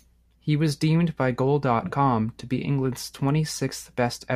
He was deemed by Goal dot com to be England's twenty-sixth best